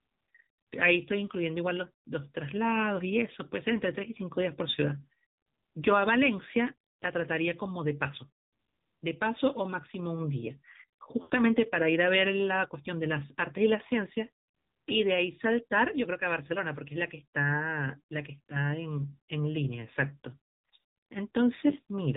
Ahí estoy incluyendo igual los, los traslados y eso. Puede ser entre 3 y 5 días por ciudad. Yo a Valencia la trataría como de paso. De paso o máximo un día. Justamente para ir a ver la cuestión de las artes y las ciencias. Y de ahí saltar, yo creo que a Barcelona, porque es la que está, la que está en, en línea, exacto. Entonces, mira,